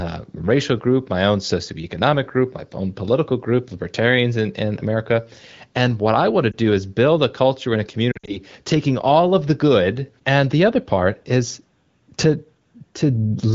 uh, racial group, my own socioeconomic group, my own political group, libertarians in, in America. And what I want to do is build a culture and a community taking all of the good. And the other part is to, to